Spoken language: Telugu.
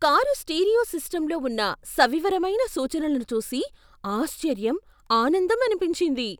కారు స్టీరియో సిస్టమ్లో ఉన్న సవివరమైన సూచనలను చూసి ఆశ్చర్యం, ఆనందం అనిపించింది.